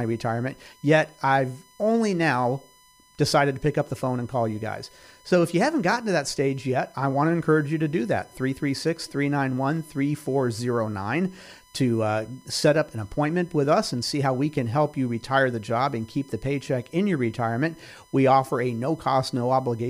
retirement? Yet I've only now decided to pick up the phone and call you guys. So if you haven't gotten to that stage yet, I want to encourage you to do that 336 391 3409 to uh, set up an appointment with us and see how we can help you retire the job and keep the paycheck in your retirement. We offer a no cost, no obligation